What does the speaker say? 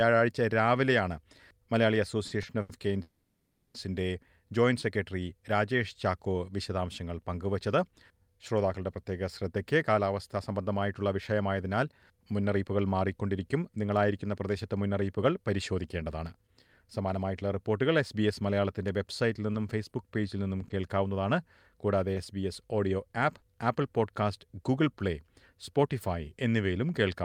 വ്യാഴാഴ്ച രാവിലെയാണ് Malayali association of കെയിൻസിൻ്റെ ജോയിന്റ് സെക്രട്ടറി രാജേഷ് ചാക്കോ വിശദാംശങ്ങൾ പങ്കുവച്ചത് ശ്രോതാക്കളുടെ പ്രത്യേക ശ്രദ്ധയ്ക്ക് കാലാവസ്ഥാ സംബന്ധമായിട്ടുള്ള വിഷയമായതിനാൽ മുന്നറിയിപ്പുകൾ മാറിക്കൊണ്ടിരിക്കും നിങ്ങളായിരിക്കുന്ന പ്രദേശത്തെ മുന്നറിയിപ്പുകൾ പരിശോധിക്കേണ്ടതാണ് സമാനമായിട്ടുള്ള റിപ്പോർട്ടുകൾ എസ് ബി എസ് മലയാളത്തിൻ്റെ വെബ്സൈറ്റിൽ നിന്നും ഫേസ്ബുക്ക് പേജിൽ നിന്നും കേൾക്കാവുന്നതാണ് കൂടാതെ S B S audio app Apple podcast Google Play Spotify എന്നിവയിലും